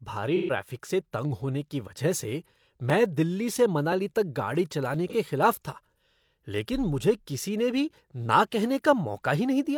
भारी ट्रैफ़िक से तंग होने की वजह से मैं दिल्ली से मनाली तक गाड़ी चलाने के खिलाफ़ था, लेकिन मुझे किसीने भी न कहने का मौका ही नहीं दिया।